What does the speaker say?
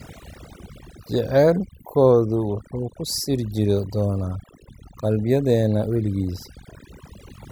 jacaylkoodu wuxuu ku sii jiri doonaa qalbiyadeenna weligiis."